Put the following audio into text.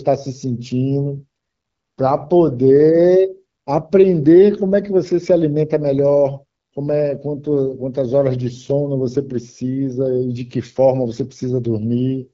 está se sentindo, para poder aprender como é que você se alimenta melhor, como é, quanto, quantas horas de sono você precisa e de que forma você precisa dormir,